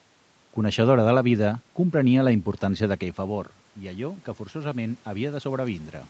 Coneixedora de la vida, comprenia la importància d'aquell favor i allò que forçosament havia de sobrevindre.